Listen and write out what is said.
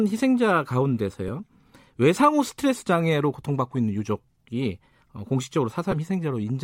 희생자 가운데서요. 외상후 스트레스 장애로 고통받고 있는 유족이 어, 공식적으로 사삼 희생자로 인정이